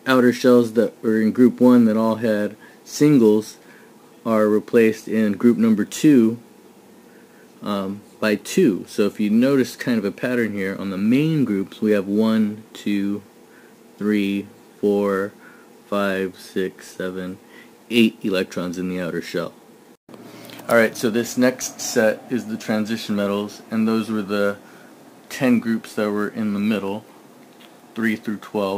outer shells that were in group one that all had singles are replaced in group number two um, by two. So if you notice kind of a pattern here, on the main groups we have one, two, three, four, five, six, seven, eight electrons in the outer shell. Alright, so this next set is the transition metals, and those were the 10 groups that were in the middle, 3 through 12.